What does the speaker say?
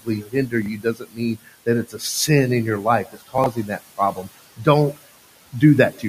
hinder you doesn't mean that it's a sin in your life that's causing that problem. Don't do that to